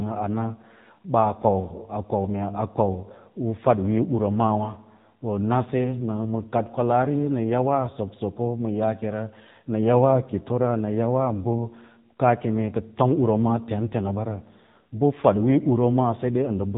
a na a kwau mee a kwau u fadwiiyo urura maaɓa, nənse kaɗ kwalaari nə yawa soksoko ko ma yaakera nə yawa kito ra nə yawa bə kaa kame ka tom urwa maa tentena ɓara bə fadwiiyo urwa maa sedeba ndə